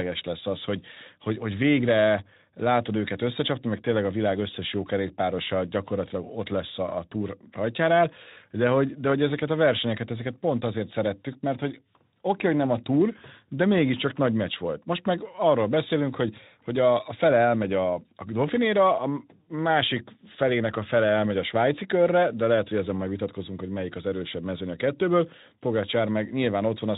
lesz az, hogy, hogy, hogy végre látod őket összecsapni, meg tényleg a világ összes jó kerékpárosa gyakorlatilag ott lesz a, a túr rajtjánál, de hogy, de hogy ezeket a versenyeket, ezeket pont azért szerettük, mert hogy oké, hogy nem a túr, de mégiscsak nagy meccs volt. Most meg arról beszélünk, hogy, hogy a, a fele elmegy a, a Dauphinéra, a másik felének a fele elmegy a svájci körre, de lehet, hogy ezen majd vitatkozunk, hogy melyik az erősebb mezőny a kettőből. Pogácsár meg nyilván ott van a